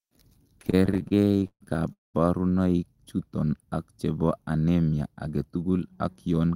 Kerkei koborunoikchuton ak chebo anemia agetukul ak yon